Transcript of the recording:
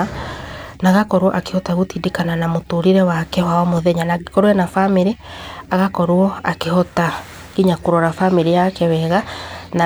na agakorwo akĩhota gũtindĩkana na mũtũrĩre wake owaomũthenya na angĩkorwo ena bamĩrĩ agakorwo akĩhota nginya kũrora bamĩrĩ yake wega na